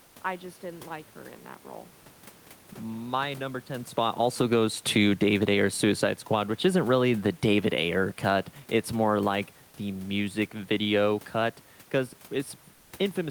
I just didn't like her in that role. My number 10 spot also goes to David Ayer's Suicide Squad, which isn't really the David Ayer cut. It's more like the music video cut, because it's infamously